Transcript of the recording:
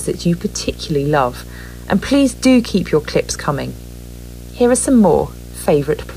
that you particularly love, and please do keep your clips coming. Here are some more favourite